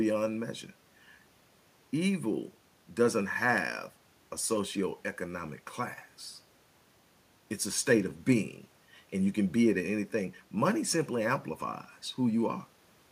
beyond measure. Evil doesn't have a socioeconomic class. It's a state of being, and you can be it in anything. Money simply amplifies who you are.